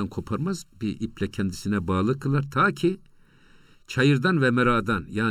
koparmaz bir iple kendisine bağlı kılar ta ki çayırdan ve meradan yani